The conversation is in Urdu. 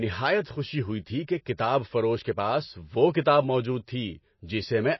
نہایت خوشی ہوئی تھی کہ کتاب فروش کے پاس وہ کتاب موجود تھی جسے میں